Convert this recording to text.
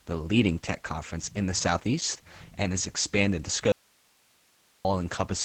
the leading tech conference in the Southeast and has expanded the scope all encompassing